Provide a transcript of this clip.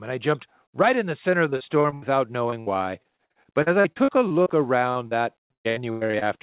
and I jumped right in the center of the storm without knowing why. But as I took a look around that January